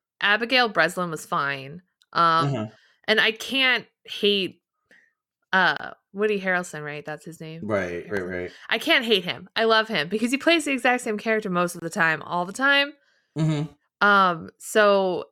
Abigail Breslin was fine. Um mm-hmm. and I can't hate uh Woody Harrelson, right? That's his name. Right, right, right. I can't hate him. I love him because he plays the exact same character most of the time, all the time. Mm-hmm. Um, so